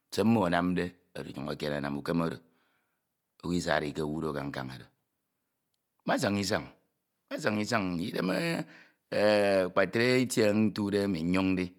se mmo anamde ọnyuñ ekiene anam ukam oro. ọwu isarike owu do ke nkan oro. Mma saña isan, mma saña isan ideme akpatre itie ntude emi nyoñ ndi.